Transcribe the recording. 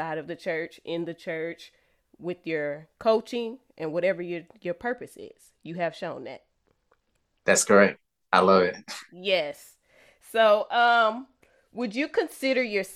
of the church, in the church, with your coaching and whatever your, your purpose is. You have shown that. That's correct. I love it. Yes. So, um, would you consider